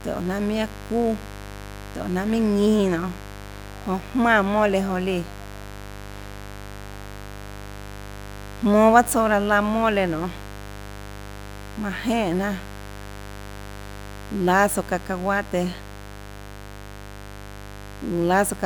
tiónhå jnanhà minhà aâ çuuà tiónhå jnanhà minhà ñinâ nionê onã jmánã mole jonã líã jmonå bahâ tsouã laã laã mole nonê manã jenè jnanàláâ tsouã cacahuate láâtsouã